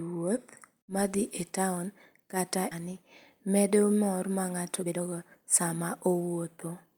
wuoth ma dhi e taon kata sani, medo mor ma ng'ato bedogo sama owuotho.